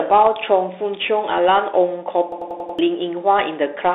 about Choe Fook Cheong Alan Ong Koh Linn in Hua in The class